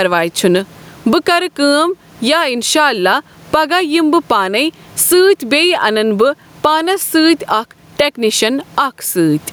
پرواے چھ نہٕ بہٕ کرٕ کٲم یا انشاءاللہ پگہہ یِمہٕ بہٕ پانے سۭتۍ بیٚیہِ انہٕ بہٕ پانس سۭتۍ اکھ ٹیکنیشن اکھ سۭتۍ۔